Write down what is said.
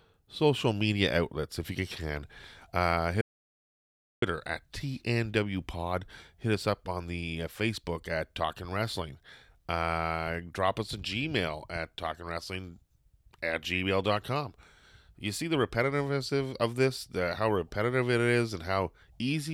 social media outlets if you can. Uh, hit Twitter at TNW Pod. Hit us up on the uh, Facebook at Talking Wrestling uh, drop us a Gmail at talkingwrestling at gmail.com. You see the repetitiveness of this, the, how repetitive it is, and how easy